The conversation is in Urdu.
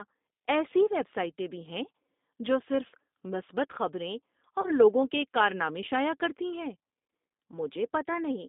ایسی ویب سائٹیں بھی ہیں جو صرف مثبت خبریں لوگوں کے کارنامے شائع کرتی ہیں؟ مجھے پتہ نہیں